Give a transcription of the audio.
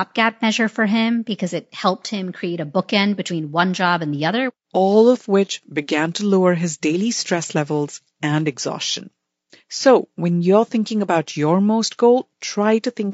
stopgap measure for him because it helped him create a bookend between one job and the other. All of which began to lower his daily stress levels and exhaustion. So, when you're thinking about your most goal, try to think